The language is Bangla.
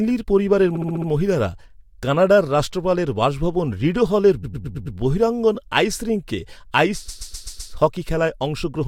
পরিবারের মহিলারা কানাডার রাষ্ট্রপালের বাসভবন রিডো হলের বহিরাঙ্গন আইস রিঙ্কে আইস হকি খেলায় অংশগ্রহণ